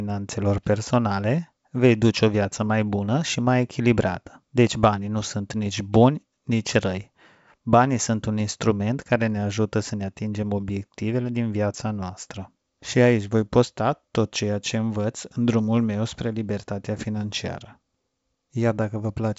finanțelor personale, vei duce o viață mai bună și mai echilibrată. Deci banii nu sunt nici buni, nici răi. Banii sunt un instrument care ne ajută să ne atingem obiectivele din viața noastră. Și aici voi posta tot ceea ce învăț în drumul meu spre libertatea financiară. Iar dacă vă place